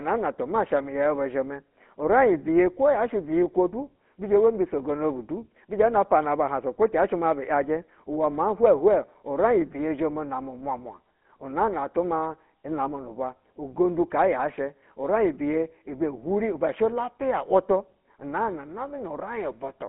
na tu masha miyɛu bu zhɛmɛ, uraiɧ biye kwo yashɛ biyikwo du bizhɛ bo mbisogono bu du, bi zhɛ na pana ɧu ahansa kwo ti yashɛ ma bu yajɛ uwɛ moa hwɛhwɛ uraiɧ biyɛ zhɛma data unaa na shɛ ma bunamɛ nu bwa, ugonƌu kaa ya shɛ. Uraiɧ biye ubwa huri ubwa shɛ lapiya wutu unaa na namɛ nu raiɧ butu.